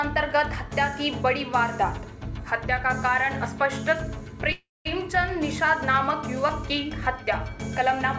अंतर्गत हत्या की बड़ी वारदात हत्या का कारण स्पष्ट प्रेमचंद निषाद नामक युवक की हत्या कलमना